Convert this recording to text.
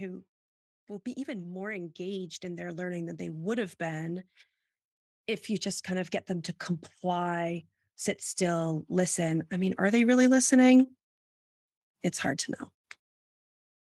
who will be even more engaged in their learning than they would have been if you just kind of get them to comply, sit still, listen. I mean, are they really listening? It's hard to know.